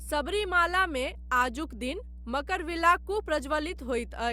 सबरीमालामे आजुक दिन मकरविलाक्कू प्रज्वलित होइत